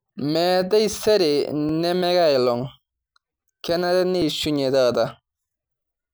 Me taisere neme enkai olong' kenare neushunye taata